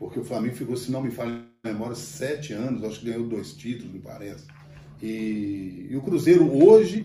porque o Flamengo ficou, se não me falha a memória, sete anos, acho que ganhou dois títulos, me parece. E, e o Cruzeiro hoje,